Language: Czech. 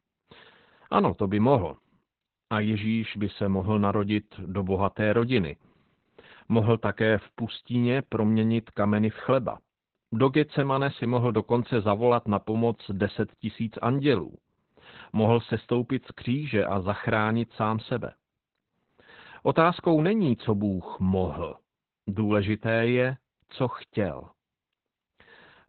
Ano, to by mohl. A Ježíš by se mohl narodit do bohaté rodiny. Mohl také v pustině proměnit kameny v chleba. Do Getsemane si mohl dokonce zavolat na pomoc deset tisíc andělů. Mohl se stoupit z kříže a zachránit sám sebe. Otázkou není, co Bůh mohl. Důležité je, co chtěl.